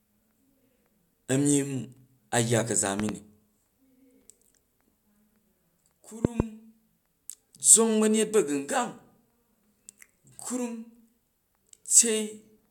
myimm a yya ka̱za mi ni, krum, zzong ba̱nyet ba̱gungang, krum tyei,